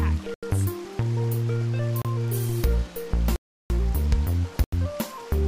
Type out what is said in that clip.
packets.